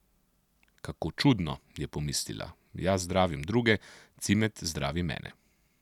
Kako čudno, je pomislila, jaz zdravim druge, Cimet zdravi mene.